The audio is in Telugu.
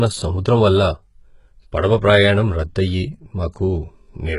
సముద్రం వల్ల పడవ ప్రయాణం రద్దయి, మాకు